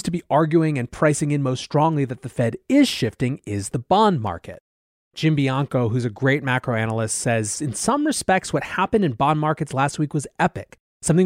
to be arguing and pricing in most strongly that the Fed is shifting is the bond market. Jim Bianco, who's a great macro analyst, says in some respects, what happened in bond markets last week was epic, something